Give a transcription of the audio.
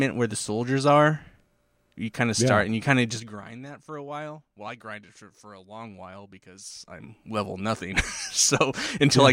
where the soldiers are you kind of start yeah. and you kind of just grind that for a while. Well, I grinded for, for a long while because I'm level nothing. so until I